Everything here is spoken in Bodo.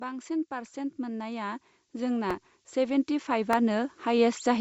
बांसिन पार्सेन्ट मोननाया जोंना सेभेन्टि फाइभआनो हाइयेस्ट